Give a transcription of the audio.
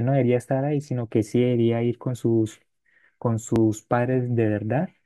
no debería estar ahí, sino que sí debería ir con sus, con sus padres de verdad,